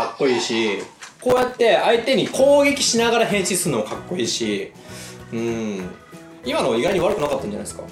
かっこいいしこうやって相手に攻撃しながら変身するのもかっこいいしうん今の意外に悪くなかったんじゃないですか